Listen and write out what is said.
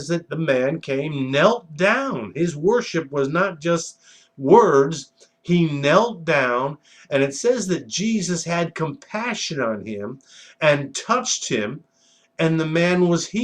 that the man came, knelt down. His worship was not just words. He knelt down, and it says that Jesus had compassion on him and touched him, and the man was